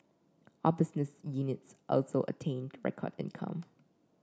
all business units also attained record income